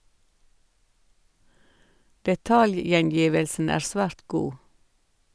Detaljgjengivelsen er svært god.